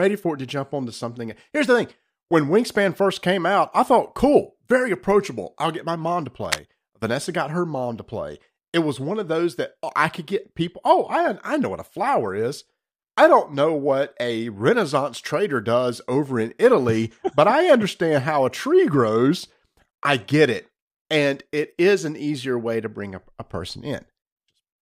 ready for it to jump onto something. Here's the thing when Wingspan first came out, I thought, cool, very approachable. I'll get my mom to play. Vanessa got her mom to play. It was one of those that oh, I could get people, oh, I, I know what a flower is. I don't know what a Renaissance trader does over in Italy, but I understand how a tree grows. I get it. And it is an easier way to bring a, a person in.